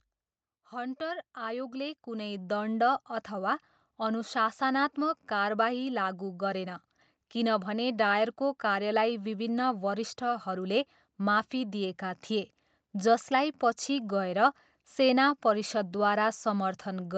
hunter आयोगले कुनै दण्ड अथवा अनुशासनात्मक कारबाही लागु गरेन किनभने डायरको कार्यलाई विभिन्न वरिष्ठहरूले माफी दिएका थिए जसलाई पछि गएर सेना परिषदद्वारा समर्थन